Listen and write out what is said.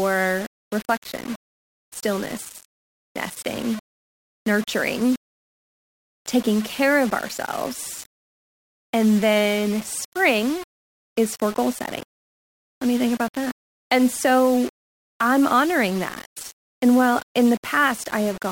for reflection, stillness, nesting, nurturing, taking care of ourselves. And then spring is for goal setting. What do you think about that? And so I'm honoring that. And while in the past I have gone